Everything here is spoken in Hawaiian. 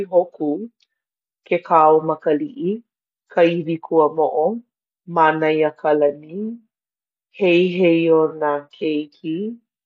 hōkū, Kekāomakaliʻi, Kaiwikuamoʻo, Mānaiakalani, Heiheionākeiki,